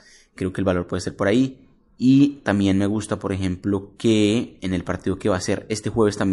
Creo que el valor puede ser por ahí. Y también me gusta, por ejemplo, que en el partido que va a ser este jueves